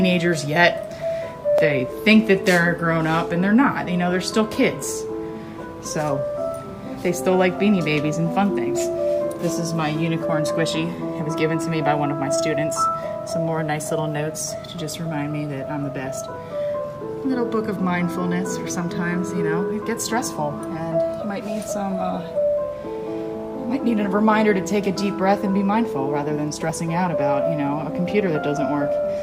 teenagers yet they think that they're grown up and they're not. You know, they're still kids. So they still like beanie babies and fun things. This is my unicorn squishy. It was given to me by one of my students. Some more nice little notes to just remind me that I'm the best. A little book of mindfulness for sometimes, you know, it gets stressful and you might need some uh, might need a reminder to take a deep breath and be mindful rather than stressing out about, you know, a computer that doesn't work.